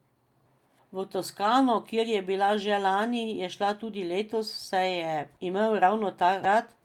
V Toskano, kjer je bila že lani, je šla tudi letos, saj je imel ravno takrat